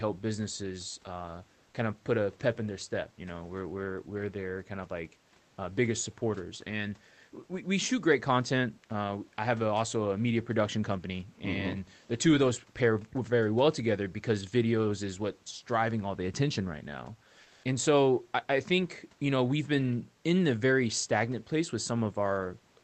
help businesses uh, kind of put a pep in their step. You know, we're we're we're there kind of like uh, biggest supporters. And we, we shoot great content. Uh, I have a, also a media production company, mm-hmm. and mm-hmm. the two of those pair very well together because videos is what's driving all the attention right now. And so I, I think, you know, we've been in a very stagnant place with some of our